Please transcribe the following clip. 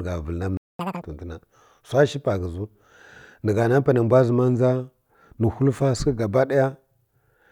gha vəl naməlaghə ka nontə ndw na wsa shi pa ghə ziw ni gha na ni panə mbw zəma dʒa ni whulfi səkə gaba ɗaga